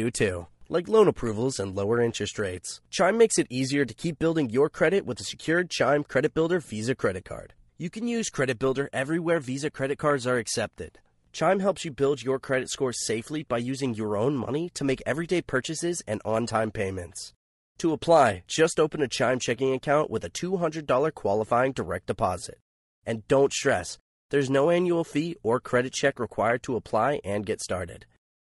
too like loan approvals and lower interest rates. Chime makes it easier to keep building your credit with a secured Chime Credit Builder Visa Credit Card. You can use Credit Builder everywhere Visa credit cards are accepted. Chime helps you build your credit score safely by using your own money to make everyday purchases and on time payments. To apply, just open a Chime checking account with a $200 qualifying direct deposit. And don't stress, there's no annual fee or credit check required to apply and get started.